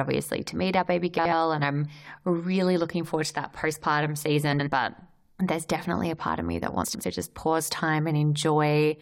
obviously to meet our baby girl. And I'm really looking forward to that postpartum season. But there's definitely a part of me that wants to just pause time and enjoy